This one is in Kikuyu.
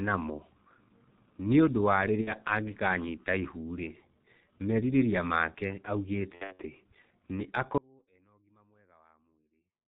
enamo. Nĩ ũndũ wa rĩrĩa angĩkanyita ihu rĩ, merirĩria make augĩte atĩ, nĩ akorwo